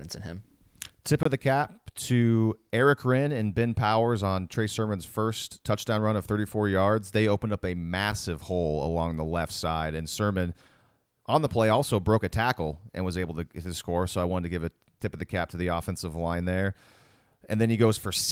in him. Tip of the cap to Erick Wren and Ben Powers on Trey Sermon's first touchdown run of 34 yards. They opened up a massive hole along the left side, and Sermon on the play also broke a tackle and was able to, to score. So I wanted to give a tip of the cap to the offensive line there. And then he goes for